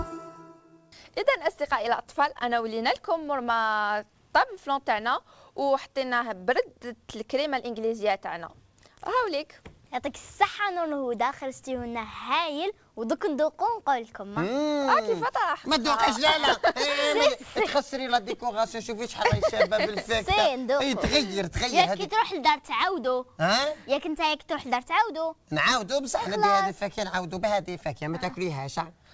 إذا أصدقائي الأطفال أنا ولينا لكم مرمى طاب الفلون تاعنا وحطيناه بردة الكريمة الإنجليزية تاعنا هاوليك يعطيك الصحة نور هدى هنا هايل ودوك ندوقو نقول لكم اه كيف طاح ما تدوقيش لا لا إيه، تخسري لا ديكوراسيون شوفي شحال راهي شابه بالفاكهه اي تغير تغير ياك كي تروح لدار تعاودو ها ياك انت ياك تروح لدار تعاودو نعاودو بصح ندي هذه الفاكهه نعاودو بهذه الفاكهه ما تاكليهاش